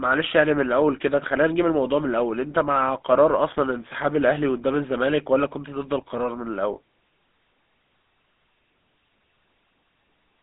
معلش يعني من الأول كده خلينا نجيب الموضوع من الأول أنت مع قرار أصلا انسحاب الأهلي قدام الزمالك ولا كنت ضد القرار من الأول؟